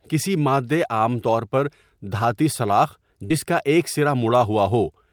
کسی مادے عام طور پر دھاتی سلاخ جس کا ایک سرا مڑا ہوا ہو